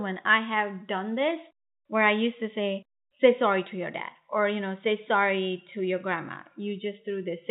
one, I have done this where I used to say, say sorry to your dad, or you know, say sorry to your grandma. You just threw this,